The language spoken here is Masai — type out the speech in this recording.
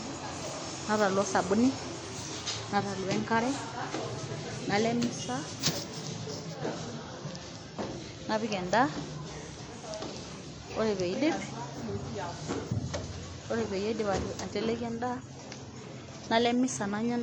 natolu sabuni, natalu enkare, nalo emisa, napik endaa ore pee aidim aiteleki endaa nalo emisa nanya